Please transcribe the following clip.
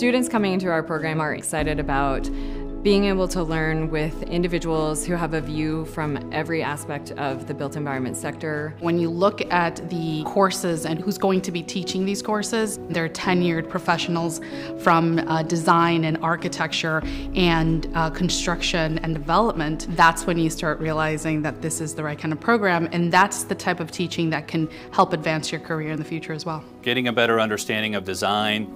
students coming into our program are excited about being able to learn with individuals who have a view from every aspect of the built environment sector. When you look at the courses and who's going to be teaching these courses, they're tenured professionals from uh, design and architecture and uh, construction and development. That's when you start realizing that this is the right kind of program and that's the type of teaching that can help advance your career in the future as well. Getting a better understanding of design,